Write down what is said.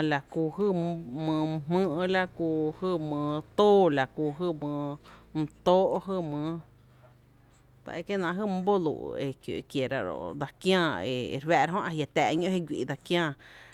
la kú jy mý jmý’ la jy jý mi too, la ký jy my tó’ jy, mý ta ekie’ náá’ jy my boluu’ e kió kiera ru’ dse kiää e re fáá’ra jö e jia’ táá’ ñó’ e huí’ dsa kiää